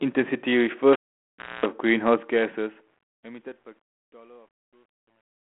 intensity refers of greenhouses gas emitted per dollar of gross domestic